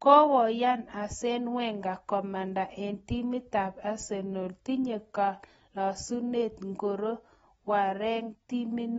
Kokoyan Arsene Wenger komanda eng timitap Arsenal. Tinye kalasunet ngoro wengereng' timitnotok